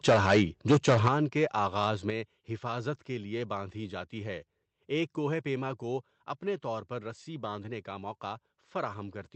چڑھائی جو چڑھان کے آغاز میں حفاظت کے لیے باندھی جاتی ہے ایک کوہ پیما کو اپنے طور پر رسّی باندھنے کا موقع فراہم کرتی